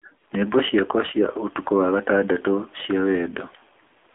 Nyĩmbo ciakwa cia ũtukũ wa gatandatũ cia wendo